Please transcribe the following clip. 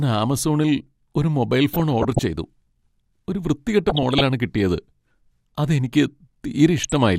ആമസോണിൽ ഒരു mobile phone order ചെയ്തു ,ഒരു വൃത്തികെട്ട മോഡലാണ് കിട്ടിയത് , അത് എനിക്ക് തീരെ ഇഷ്ടമായില്ല